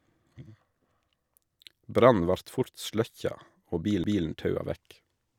Brannen vart fort sløkkja og bilen taua vekk.